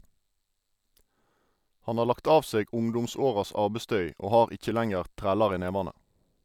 Han har lagt av seg ungdomsåras arbeidstøy, og har ikkje lenger trælar i nevane.